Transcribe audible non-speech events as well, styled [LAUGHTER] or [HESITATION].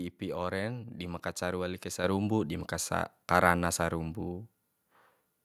ipi oren dim kacaru wali kai sarumbu dim ka sa [HESITATION] ka rana sarumbu